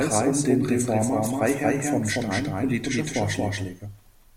Kreis um den Reformer Freiherrn vom Stein politische Vorschläge.